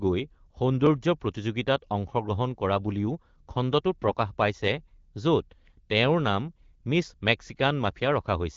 গৈ সৌন্দৰ্য্য প্ৰতিযোগিতাত অংশগ্ৰহণ কৰা বুলিও খণ্ডটোত প্ৰকাশ পাইছে য'ত তেওঁৰ নাম "মিছ মেক্সিকান মাফিয়া" ৰখা